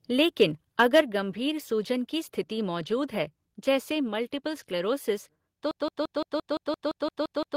लेकिन, अगर गंभीर सूजन की स्थिति मौजूद है, जैसे मल्टीपल स्क्लेरोसिस, तो